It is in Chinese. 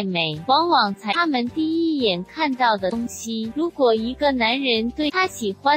美往往才他们第一。眼看到的东西。如果一个男人对他喜欢